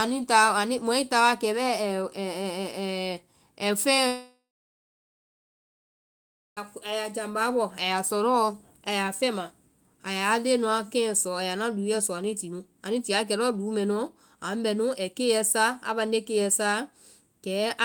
anui ta. mɔɛ i ta wa kɛ bɛɛ ɛ ya jambaa bɔ aya sɔ lɔɔ ai ya fɛma, ai ya leŋɛ nuã keŋɛ sɔ, a ya nuã luɛ sɔ ani ti nu. Anuĩ ti wa kɛ luu mɛ nuɔ anu bɛ nu ai keiɛ sa, a bande keiɛ saa, kɛ